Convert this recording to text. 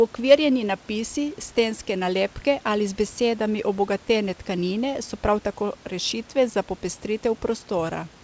Uokvirjeni napisi, stenske nalepke ali z besedami obogatene tkanine so prav tako rešitve za popestritev prostora.